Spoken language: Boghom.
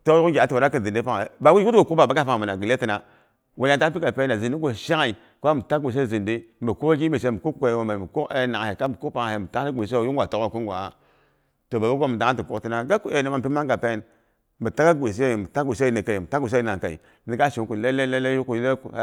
sai tok nghe ari kwarakin zindi panghe? Yuk da ghi kuk baba gha pang mana ghi lei yana. Wan yad mi ta piga pena? Zindi gu shanghe, mi bak gimyese, mi kuk panghahe, mi kak nanghahe mi tak liri gwisiyewu tok ngwa togha ɗok ngwaak. Mi baba ghom dangha dami kuk tana kinang. Ga ko e nama mi pi mang ga pen? Mi ta'gha gwisiye, mi tag, maa gwisiye, ninang kai ni gaak she. Niga shenong ko lale lale a